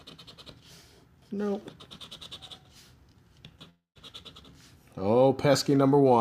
Nope. Oh, pesky number